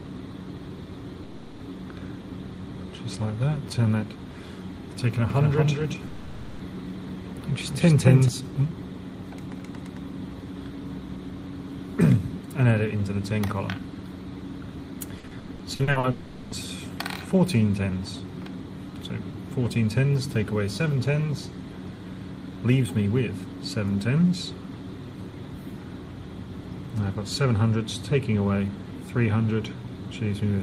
just like that, turn that, taking 100, which is 10 tens, and add it into the 10 column. So now I've 14 tens. So 14 tens take away 7 tens leaves me with 7 tens. And I've got 7 hundreds taking away 300 which leaves me with